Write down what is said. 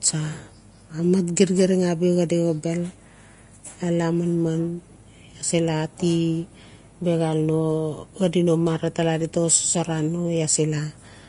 tsa a mat girgiring abia xadi xobel iaa la manman ia se la ati bixal no mara tala ta xosxosara no